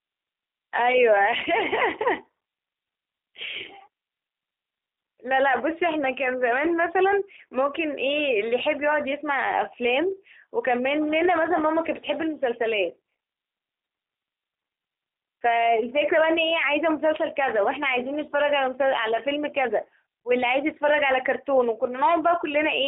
ايوه لا لا بصي احنا كان زمان مثلا ممكن ايه اللي يحب يقعد يسمع افلام وكان مننا مثلا ماما كانت بتحب المسلسلات فالفكره بقى ان ايه عايزه مسلسل كذا واحنا عايزين نتفرج على مسلسل على فيلم كذا واللي عايز يتفرج على كرتون وكنا نقعد بقى كلنا ايه